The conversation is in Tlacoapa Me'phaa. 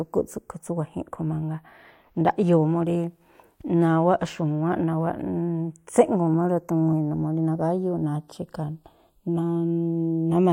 xu̱kúꞌ tsúꞌkhui̱ tsú wa̱jin a̱ꞌkhui̱ mangaa, ndaꞌyoo̱ mú rí nawáꞌ xu̱wáánꞌ nawáꞌ tséꞌnguu̱n má úra̱tuwii̱n numuu rí nagáyúu̱ nacha̱ ikhaa̱,